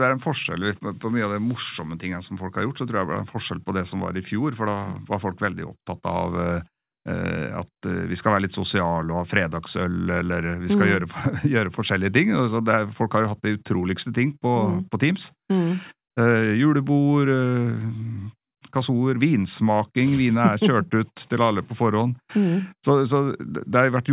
det er en forskjell på mye av de morsomme tingene som folk har gjort. Så tror jeg det er en forskjell på det som var i fjor, for da var folk veldig opptatt av uh, at vi skal være litt sosiale og ha fredagsøl, eller vi skal mm. gjøre, gjøre, forskjellige ting. Altså, er, folk har jo hatt de utroligste ting på, mm. på Teams. Mm. julebord, Kassor, vinsmaking. Vinene er kjørt ut til alle på forhånd. Mm. Så, så, det har vært